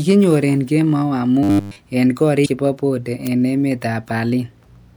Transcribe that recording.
Kikiyor en kemou amun en korik chepo bode en emet ap Berlin